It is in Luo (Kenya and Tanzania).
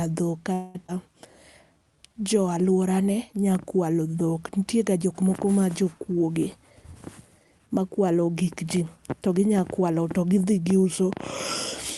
dhok. Kata joo aluorane nya kwalo dhok nitie ga jok moko ma jokuoge ma kwalo gik ji. To gi nya kwalo to gi dhi gi uso